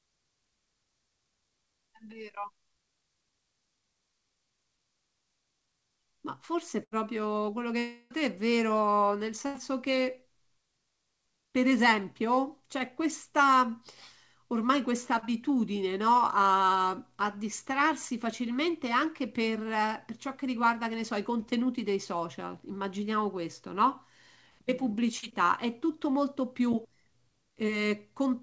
è vero. Ma forse proprio quello che te è vero, nel senso che per esempio, c'è questa, ormai questa abitudine, no? A, a distrarsi facilmente anche per, eh, per ciò che riguarda, che ne so, i contenuti dei social. Immaginiamo questo, no? Le pubblicità, è tutto molto più eh,